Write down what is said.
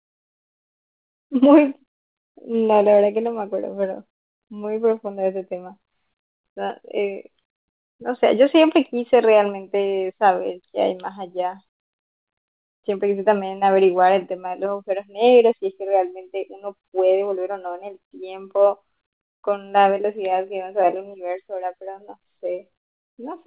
Muy, no, la verdad que no me acuerdo, pero muy profundo ese tema. No, eh, no sé, yo siempre quise realmente saber qué hay más allá siempre quise también averiguar el tema de los agujeros negros, si es que realmente uno puede volver o no en el tiempo con la velocidad que avanza el universo ahora, pero no sé, no